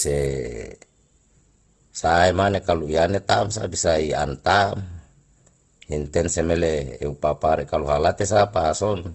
ese sae mane kalu mane kalu liane taa'm sa bisa i an taa'm intense mele eu papare kalu halate sa pa'a son